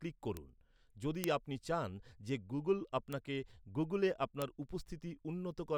Click করুন। যদি আপনি চান যে, গুগল আপনাকে গুগুলে আপনার উপস্থিতি উন্নত